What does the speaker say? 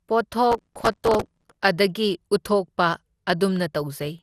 ꯄꯣꯠꯊꯣꯛ ꯈꯣꯠꯇꯣꯛ ꯑꯗꯒꯤ ꯎꯠꯊꯣꯛꯄ ꯑꯗꯨꯝꯅ ꯇꯧꯖꯩ꯫